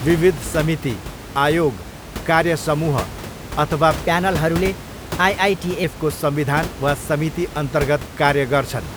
विविध समिति, आयोग, कार्य समूह अथवा प्यानलहरूले आइआइटिएफको संविधान वा समितिअन्तर्गत कार्य गर्छन्।